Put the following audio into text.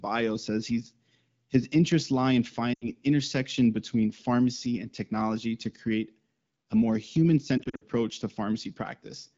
bio says he's his interests lie in finding an intersection between pharmacy and technology to create a more human centered approach to pharmacy practice.